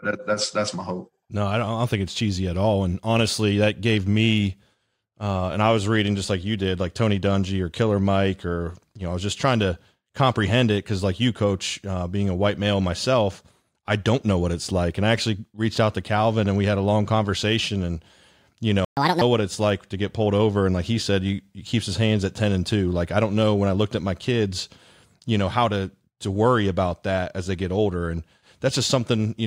That, that's that's my hope. No, I don't, I don't, think it's cheesy at all. And honestly, that gave me, uh, and I was reading just like you did, like Tony Dungy or Killer Mike, or you know, I was just trying to comprehend it because, like you, Coach, uh, being a white male myself, I don't know what it's like. And I actually reached out to Calvin and we had a long conversation and. You know, I don't know what it's like to get pulled over, and like he said, he, he keeps his hands at ten and two. Like I don't know when I looked at my kids, you know how to to worry about that as they get older and that's just something you